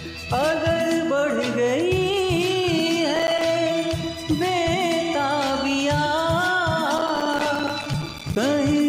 अगर बढ़ गई कहीं